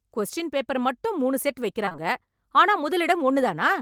question paper மட்டும் மூணு set வைக்கிறாங்க ஆனா முதலிடம் ஒன்னு தானா